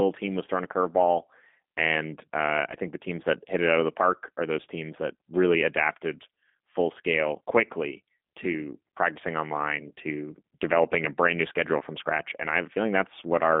team was thrown a curveball. And uh, I think the teams that hit it out of the park are those teams that really adapted full scale quickly to mm. practicing online, to developing a brand new schedule from scratch. And I have a feeling that's what our